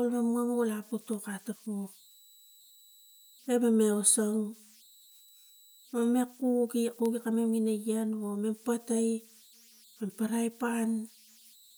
mam man mam laktapuk atapuk e mam ia aso mem ma kuk a kuge kamem ina ian wogi patai ma paraipan